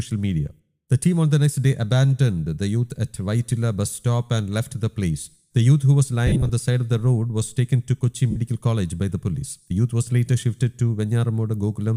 social media. The team on the next day abandoned the youth at Vyttila bus stop and left the place. The youth who was lying on the side of the road was taken to Kochi Medical College by the police. The youth was later shifted to Venjaramoodu Gokulam